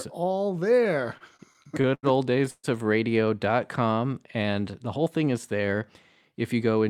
They're all there good old days of radio.com. And the whole thing is there. If you go